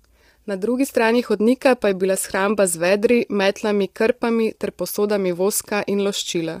Na drugi strani hodnika pa je bila shramba z vedri, metlami, krpami ter posodami voska in loščila.